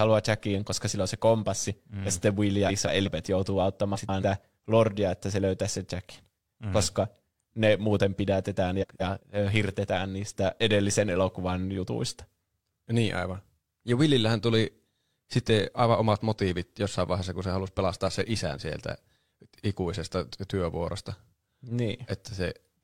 haluaa Jackiin, koska sillä on se kompassi, mm. ja sitten Will ja Elizabeth joutuu auttamaan sitä Lordia, että se löytää sen Jackin. Mm. Koska ne muuten pidätetään ja hirtetään niistä edellisen elokuvan jutuista. Niin aivan. Ja Willillähän tuli sitten aivan omat motiivit jossain vaiheessa, kun se halusi pelastaa sen isän sieltä ikuisesta työvuorosta. Niin. Että se